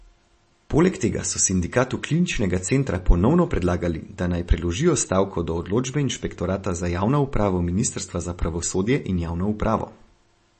Poleg tega so Sindikatu Kliničnega centra ponovno predlagali, da naj preložijo stavko do odločbe inšpektorata za javno upravo ministrstva za pravosodje in javno upravo.